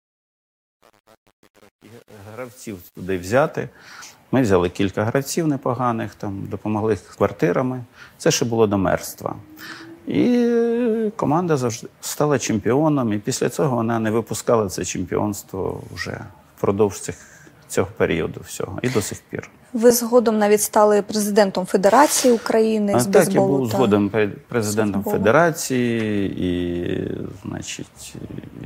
щоб пару гарних гравців туди взяти. Ми взяли кілька гравців непоганих, там допомогли квартирами. Це ще було до мерства. І команда завжди стала чемпіоном. І після цього вона не випускала це чемпіонство вже впродовж цих, цього періоду всього і до сих пір. Ви згодом навіть стали президентом Федерації України а, з бейсболу. Так, я був та... згодом президентом Федерації, і, значить,